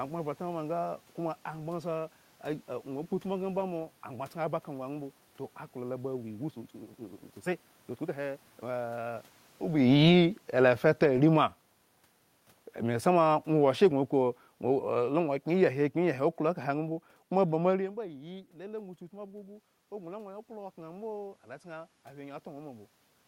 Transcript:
amgban avhre. atamama nga koma amgban sa a e ŋwo kpotmu nga mbo amo amgbaŋ chken aba ka ŋwo ambo, toh akpla lo ba wo iwu so chuk sose toh chuku kahe obaiyii ela fata ari ma a mesame ŋwo wo she gŋo kpo gŋo la ŋwo woshe gŋo kpo gŋo la kyen yi ahe, kyen yi ahe oklo ekahe nga mbo, koma ba moare mbo ayi lele ŋwo yi klo okhren ambo arechko gŋo la ŋwo yu utmu abhgo gu ko gŋo la ŋwo yi klo okhere ambo